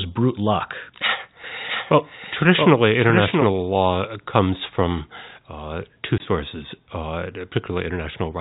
brute luck? Well, traditionally, international law comes from uh, two sources, uh, particularly international